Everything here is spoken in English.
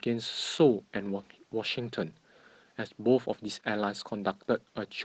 against Seoul and what Washington as both of these allies conducted a